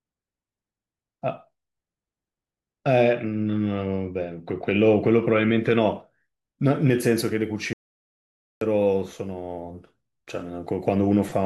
Ah, eh, no, no, no, beh, que- quello, quello probabilmente no. No, nel senso che le cucine all'estero sono, cioè, qu- quando uno fa